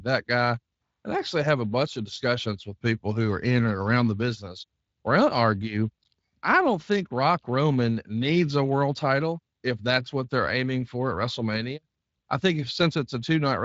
that guy? And I actually have a bunch of discussions with people who are in and around the business where I argue I don't think Rock Roman needs a world title if that's what they're aiming for at WrestleMania. I think if, since it's a two night